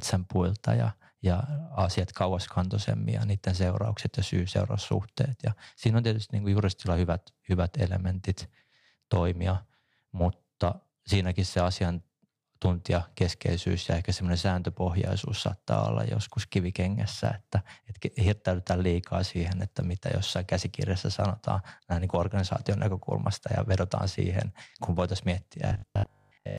metsän puilta ja ja asiat kauaskantoisemmin ja niiden seuraukset ja syy-seuraussuhteet. Ja siinä on tietysti niin kuin juristilla hyvät, hyvät elementit toimia, mutta siinäkin se asiantuntijakeskeisyys ja ehkä semmoinen sääntöpohjaisuus saattaa olla joskus kivikengessä, että, että hirttäydytään liikaa siihen, että mitä jossain käsikirjassa sanotaan näin niin organisaation näkökulmasta ja vedotaan siihen, kun voitaisiin miettiä, että, että